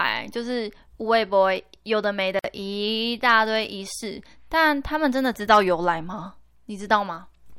白，就是无 b 不 y 有的没的一大堆仪式。但他们真的知道由来吗？你知道吗？